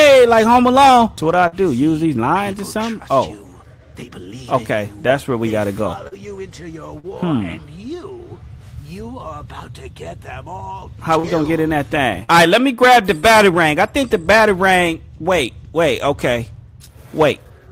like Home Alone. That's what I do. Use these lines or something? Oh. Okay, that's where we gotta go into your war, hmm. and you, you are about to get them all. How are we gonna get in that thing? All right, let me grab the batarang. I think the batarang. Wait, wait, okay, wait.